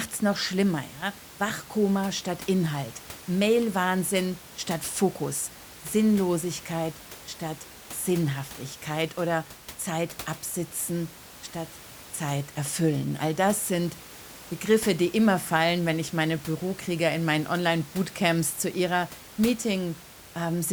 macht's noch schlimmer, ja? Wachkoma statt Inhalt, Mail-Wahnsinn statt Fokus, Sinnlosigkeit statt Sinnhaftigkeit oder Zeit absitzen statt Zeit erfüllen. All das sind Begriffe, die immer fallen, wenn ich meine Bürokrieger in meinen Online-Bootcamps zu ihrer Meeting- ähm,